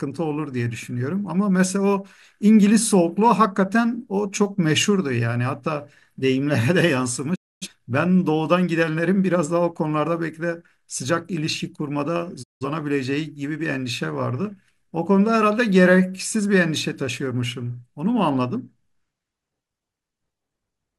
sıkıntı olur diye düşünüyorum. Ama mesela o İngiliz soğukluğu hakikaten o çok meşhurdu yani. Hatta deyimlere de yansımış. Ben doğudan gidenlerin biraz daha o konularda belki de sıcak ilişki kurmada zorlanabileceği gibi bir endişe vardı. O konuda herhalde gereksiz bir endişe taşıyormuşum. Onu mu anladım?